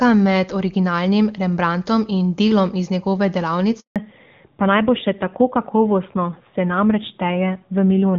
med originalnim Rembrandtom in delom iz njegove delavnice, pa naj bo še tako kakovostno, se namreč šteje v milijonih.